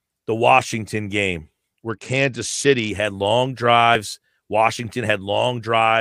the Washington game where Kansas City had long drives Washington had long drives.